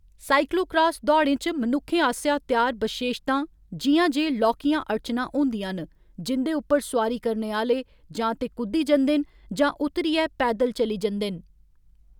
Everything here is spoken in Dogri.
साइक्लोक्रास दौड़ें च मनुक्खें आसेआ त्यार बशेशतां जि'यां जे लौह्‌‌‌कियां अड़चनां होंदियां न जिं'दे उप्पर सुआरी करने आह्‌‌‌ले जां ते कुद्दी जंदे न जां उतरियै पैदल चली जंदे न।